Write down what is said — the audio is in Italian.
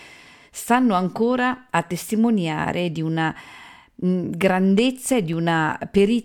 stanno ancora a testimoniare di una mm, grandezza e di una perizia